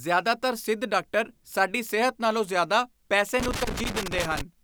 ਜ਼ਿਆਦਾਤਰ ਸਿੱਧ ਡਾਕਟਰ ਸਾਡੀ ਸਿਹਤ ਨਾਲੋਂ ਜ਼ਿਆਦਾ ਪੈਸੇ ਨੂੰ ਤਰਜੀਹ ਦਿੰਦੇ ਹਨ।